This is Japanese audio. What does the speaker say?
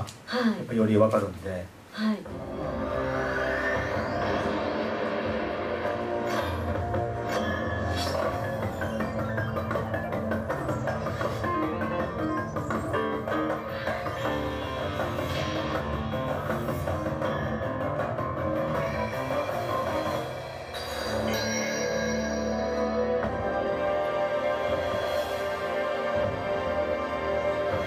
やっぱより分かるんで。はい